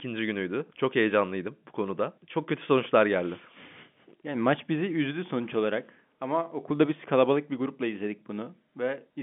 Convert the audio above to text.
ikinci günüydü. Çok heyecanlıydım bu konuda. Çok kötü sonuçlar geldi. Yani maç bizi üzdü sonuç olarak. Ama okulda biz kalabalık bir grupla izledik bunu ve